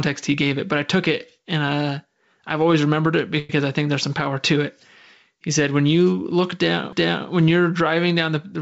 context he gave it, but I took it and uh, I've always remembered it because I think there's some power to it. He said, when you look down, when you're driving down the, the